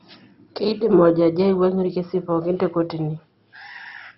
Keidim Oljaji aiwuang'ie orkesi pooki tekotini.